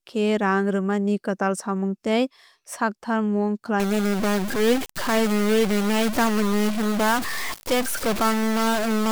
khe rang rwmani kwtal samung tei saktharmung khlainani bagwi khá khárwi rwnai tamni hwnba tax kwbángma wngma